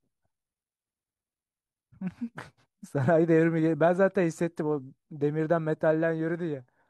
Sanayi devrimi. gel- Ben zaten hissettim o demirden metalden yürüdü ya.